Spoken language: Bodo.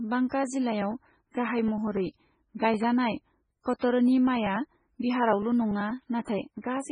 बांका जिल्लायाव गाहाय महरै गायजानाय कतरनी माया बिहारआवल' नङा नाथाय गासै